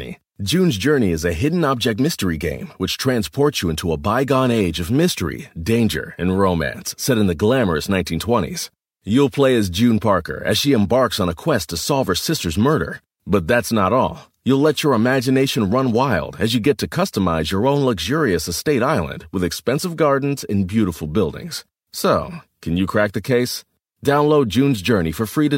June's Journey is a hidden object mystery game which transports you into a bygone age of mystery, danger, and romance set in the glamorous 1920s. You'll play as June Parker as she embarks on a quest to solve her sister's murder. But that's not all. You'll let your imagination run wild as you get to customize your own luxurious estate island with expensive gardens and beautiful buildings. So, can you crack the case? Download June's Journey for free